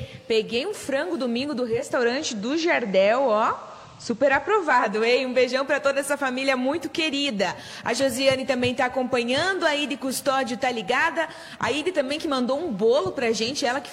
Peguei um frango domingo do restaurante do Jardel, ó Super aprovado, hein? Um beijão para toda essa família muito querida. A Josiane também está acompanhando, a Ide Custódio tá ligada. A Ide também que mandou um bolo pra gente, ela que